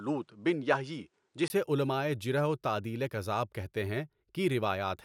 لوط bin Yahya جسے علماءِ جرح و تعدیل کذاب کہتے ہیں، کی روایات